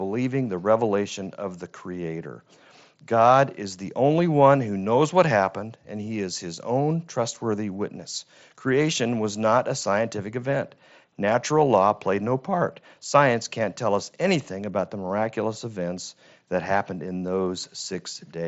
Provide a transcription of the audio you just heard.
believing the revelation of the Creator. God is the only one who knows what happened, and He is His own trustworthy witness. Creation was not a scientific event. Natural law played no part. Science can't tell us anything about the miraculous events that happened in those six